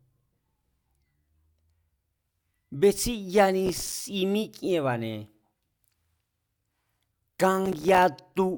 betsíyani si míkienba̱ne̱ kan yatu